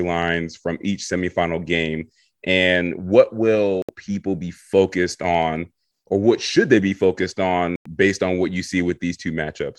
storylines from each semifinal game and what will people be focused on or what should they be focused on based on what you see with these two matchups?